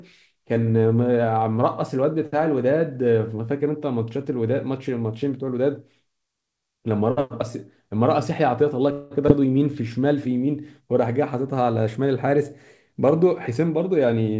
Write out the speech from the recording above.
كان م- مرقص الواد بتاع الوداد آه، فاكر انت ماتشات الوداد ماتش الماتشين بتوع الوداد لما رقص لما رقص يحيى عطية الله كده خده يمين في شمال في يمين وراح جاي حاططها على شمال الحارس برضو حسين برضو يعني